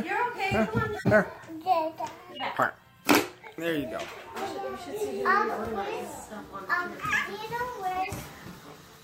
You're okay. Here. Come on. Here. Yeah. There you go. Oh, you should, you should